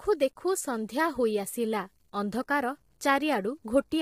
ଦେଖୁ ସନ୍ଧ୍ୟା ହୋଇ ଆସିଲା, ଅନ୍ଧକାର ଚାରିଆଡ଼ୁ ଘୋଟି